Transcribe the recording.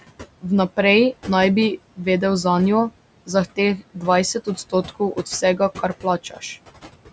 Vnaprej naj bi vedel zanjo, za teh dvajset odstotkov od vsega, kar plačaš.